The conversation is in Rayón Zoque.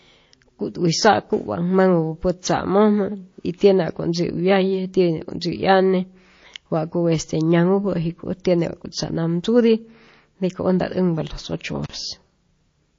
ku'twisa'ku wa manhupä pät tza'mojmä y tiene ja'ku't ntzi wyaye, tiene wa' ntzi 'yane, wa'ku este nyanhupä' jiko', ät tiene wa'ku't sau namtzuti jiko äj nta't änhpa las ocho horas.